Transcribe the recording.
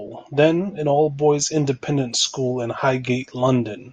then an all-boys independent school in Highgate, London.